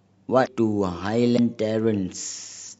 what to Highland Terrace